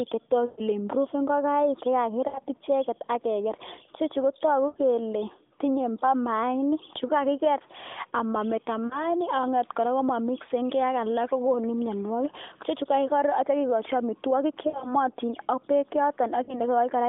chetogu kole improved, chekakirat icheget akeker ,togu kele bo mainik chu kakiker amometo mainik ak komomikisen kei ak alak asimoko mianwogik. Ichechu kokakiker akikochi amitwogik cheyomotin ak beek akinokoi kora